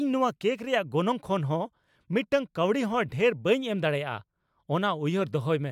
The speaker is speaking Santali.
ᱤᱧ ᱱᱚᱶᱟ ᱠᱮᱠ ᱨᱮᱭᱟᱜ ᱜᱚᱱᱚᱝ ᱠᱷᱚᱱ ᱦᱚᱸ ᱢᱤᱫᱴᱟᱝ ᱠᱟᱹᱣᱰᱤᱦᱚᱸ ᱰᱷᱮᱨ ᱵᱟᱹᱧ ᱮᱢ ᱫᱟᱲᱮᱭᱟᱜᱼᱟ ᱾ ᱚᱱᱟ ᱩᱭᱦᱟᱹᱨ ᱫᱚᱦᱚᱭ ᱢᱮ